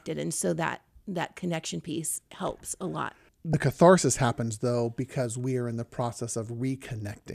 and so that that connection piece helps a lot. The catharsis happens though because we are in the process of reconnecting